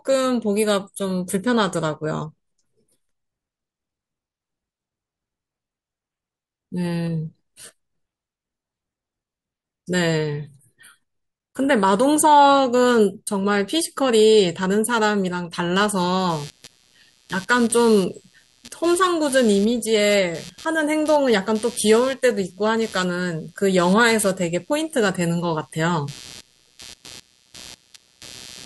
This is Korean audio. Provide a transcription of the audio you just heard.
조금 보기가 좀 불편하더라고요. 네. 네. 근데 마동석은 정말 피지컬이 다른 사람이랑 달라서 약간 좀 험상궂은 이미지에 하는 행동은 약간 또 귀여울 때도 있고 하니까는 그 영화에서 되게 포인트가 되는 것 같아요.